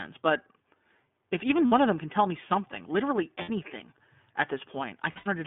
but if even one of them can tell me something, literally anything, at this point, I counted it